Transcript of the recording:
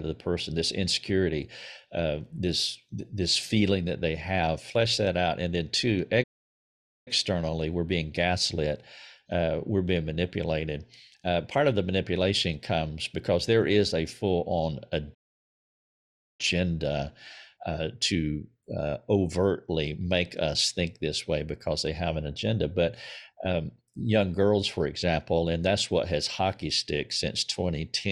of the person? This insecurity, uh, this this feeling that they have. Flesh that out, and then two: Externally, we're being gaslit, uh, we're being manipulated. part of the manipulation comes because there is a full-on agenda to uh, overtly make us think this way because they have an agenda. But um, young girls, for example, and that's what has hockey stick since 2010.